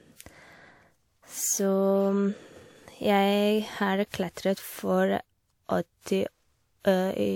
Så jeg har klatret for åtti